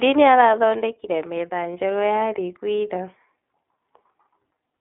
nĩarathondekire metha njerũ ya riko ira